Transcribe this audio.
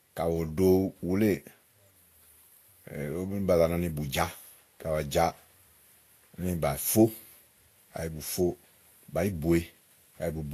ka òɖo wúléè úni ówó ba za nɔ ni bù ja ka à ja wuléè úni bà fó kayi bù fo, bàá yi bùe kayi bù